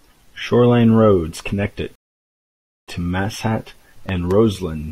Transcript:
Shoreline roads connect it to Manhasset and Roslyn,